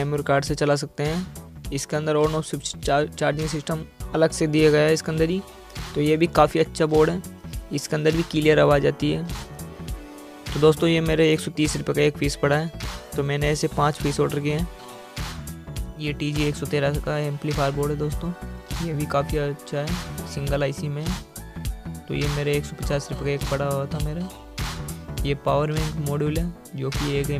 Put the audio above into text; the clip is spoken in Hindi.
मेमोरी कार्ड से चला सकते हैं इसके अंदर और नो चार, चार्जिंग सिस्टम अलग से दिया गया है इसके अंदर ही तो ये भी काफ़ी अच्छा बोर्ड है इसके अंदर भी क्लियर आवाज़ आती है तो दोस्तों ये मेरे एक सौ का एक पीस पड़ा है तो मैंने ऐसे पाँच पीस ऑर्डर किए हैं ये टी जी एक सौ तेरह का एम्पलीफायर बोर्ड है दोस्तों ये भी काफ़ी अच्छा है सिंगल आई में तो ये मेरे एक सौ पचास रुपये का एक पड़ा हुआ था मेरा ये पावर बैंक मॉड्यूल है जो कि एक